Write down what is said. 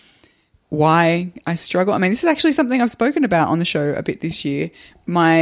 why I struggle. I mean, this is actually something I've spoken about on the show a bit this year. My